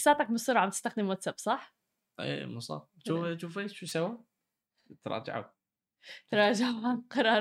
لساتك مصر عم تستخدم واتساب صح ايه مصاب شو شوف شو سوى؟ تراجعوا تراجعوا عن